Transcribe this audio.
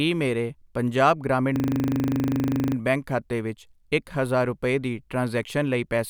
ਕੀ ਮੇਰੇ ਪੰਜਾਬ ਗ੍ਰਾਮੀਣ ਬੈਂਕ ਖਾਤੇ ਵਿੱਚ ਇੱਕ ਹਜ਼ਾਰ ਰੁਪਏ, ਦੀ ਟ੍ਰਾਂਜੈਕਸ਼ਨ ਲਈ ਪੈਸੇ